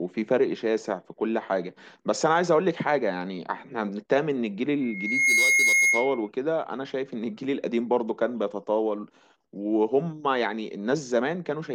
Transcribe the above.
وفي فرق شاسع في كل حاجة بس انا عايز اقول لك حاجة يعني احنا بنتهم ان الجيل الجديد دلوقتي بيتطاول وكده انا شايف ان الجيل القديم برضو كان بيتطاول وهم يعني الناس زمان كانوا